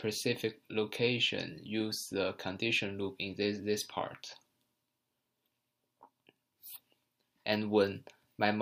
specific location, use the condition loop in this, this part. And when my